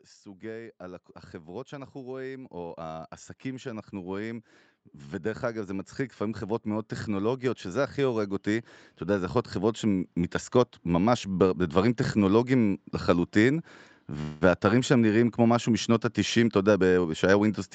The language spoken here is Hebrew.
סוגי החברות שאנחנו רואים, או העסקים שאנחנו רואים, ודרך אגב, זה מצחיק, לפעמים חברות מאוד טכנולוגיות, שזה הכי הורג אותי, אתה יודע, זה יכול להיות חברות שמתעסקות ממש בדברים טכנולוגיים לחלוטין. ואתרים שם נראים כמו משהו משנות ה-90, אתה יודע, שהיה Windows